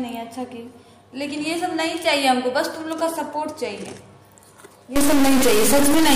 नहीं अच्छा की लेकिन ये सब नहीं चाहिए हमको बस तुम लोग का सपोर्ट चाहिए ये सब नहीं चाहिए सच में नहीं